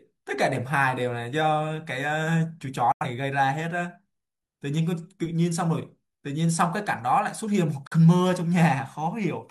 tất cả điểm hài đều là do cái ờ, chú chó này gây ra hết á tự nhiên có- tự nhiên xong rồi tự nhiên xong cái cảnh đó lại xuất hiện một cơn mưa trong nhà khó hiểu